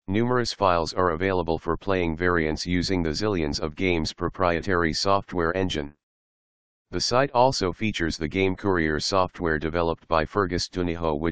Numerous files are available for playing variants using the zillions of games proprietary software engine. The site also features the Game Courier software developed by Fergus Duniho which